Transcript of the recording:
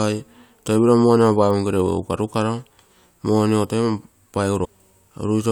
nagai toi piro money an amanoko nke regu nagai karukaro, money ogo toi ama paigu